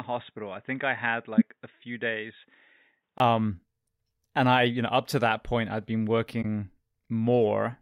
hospital, I think I had like a few days. Um and I, you know, up to that point I'd been working more